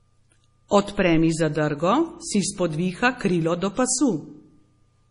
Odpre mi zadrgo, si spodviha krilo do pasu.